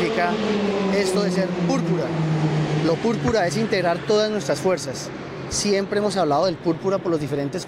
significa esto de ser púrpura. Lo púrpura es integrar todas nuestras fuerzas. Siempre hemos hablado del púrpura por los diferentes